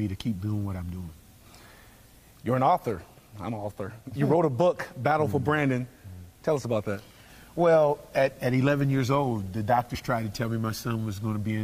to keep doing what I'm doing. You're an author. I'm an author. You hmm. wrote a book, Battle mm-hmm. for hmm. Brandon. Mm-hmm. Tell us about that. Well, at, at 11 years old, the doctors tried to tell me my son was going to be